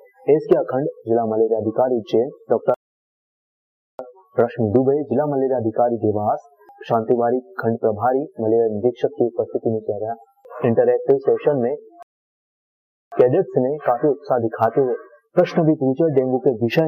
S K Akhand जिला malaria अधिकारी Ujjain doctor रश्मि दुबे जिला मलेरिया अधिकारी देवास शांतिवारी खंड प्रभारी मलेरिया निरीक्षक की उपस्थिति में किया गया इंटरक्टिव सेशन में कैडेट्स ने काफी उत्साह दिखाते हुए प्रश्न भी पूछे डेंगू के विषय